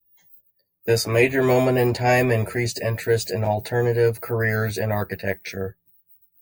This major moment in time increased interest in alternative careers in architecture.